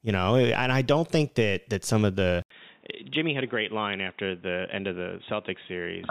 you know, and I don't think that that some of the Jimmy had a great line after the end of the Celtics series